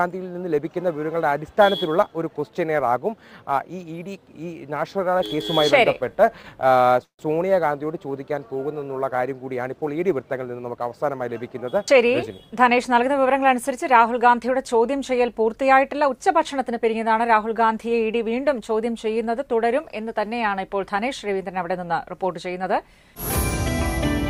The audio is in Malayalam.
ഗാന്ധിയിൽ നിന്ന് ലഭിക്കുന്ന വിവരങ്ങളുടെ അടിസ്ഥാനത്തിലുള്ള ഒരു ക്വസ്റ്റ്യനെയർ ആകും ഈ ഇ e ഡി ഈ നാഷണൽ കേസുമായി ബന്ധപ്പെട്ട് സോണിയാഗാന്ധിയോട് ചോദിക്കാൻ പോകുന്നെന്നുള്ള കാര്യം കൂടിയാണ് ഇപ്പോൾ ഇ e ഡി വൃത്തങ്ങളിൽ നിന്ന് നമുക്ക് അവസാനമായി ലഭിക്കുന്നത് ശരി ധനേഷ് നൽകുന്ന വിവരങ്ങൾ അനുസരിച്ച് രാഹുൽ ഗാന്ധിയുടെ ചോദ്യം ചെയ്യൽ പൂർത്തിയായിട്ടില്ല ഉച്ചഭക്ഷണത്തിന് പിരിഞ്ഞതാണ് രാഹുൽ ഗാന്ധിയെ ഇ e ഡി വീണ്ടും ചോദ്യം ചെയ്യുന്നത് തുടരും എന്ന് തന്നെയാണ് ഇപ്പോൾ ധനേഷ് രവീന്ദ്രൻ അവിടെ നിന്ന് റിപ്പോർട്ട് ചെയ്യുന്നത്